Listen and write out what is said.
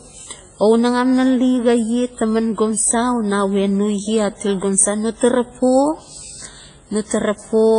o unaxan nan li xa ye ta man o una we no ye atil gomsa, no tarapo, no tarapo,